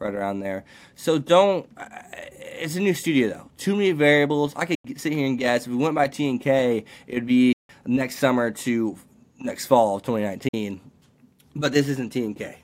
right around there. So don't. Uh, it's a new studio though. Too many variables. I could sit here and guess. If we went by T and K, it would be next summer to next fall of 2019. But this isn't T and K.